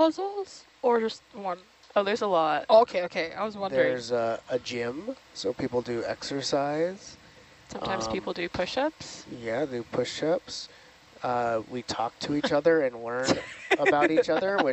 puzzles or just one? Oh, there's a lot. Oh, okay, okay. I was wondering. There's a, a gym, so people do exercise. Sometimes um, people do push-ups. Yeah, do push-ups uh, we talk to each other and learn about each other, which